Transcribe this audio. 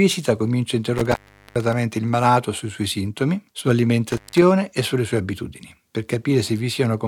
visita comincia interrogando accuratamente il malato sui suoi sintomi, sull'alimentazione e sulle sue abitudini per capire se vi siano